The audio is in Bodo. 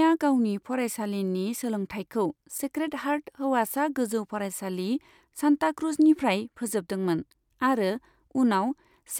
गावनि फरायसालिनि सोलोंथायखौ सेक्रेड हार्ट हौवासा गोजौ फरायसालि, सान्ताक्रुजनिफ्राय फोजोबदोंमोन आरो उनाव